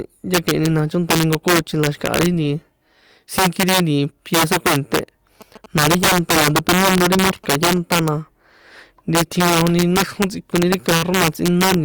ya que e ni na chónṭani nko kochi, la xikaha ri nti sínki ri pieza kuènṭé, na ri llanta na dependiendo ri marca llanta, na ri tjinkaoni náxrjon tsꞌikoni ri carro na tsꞌina nti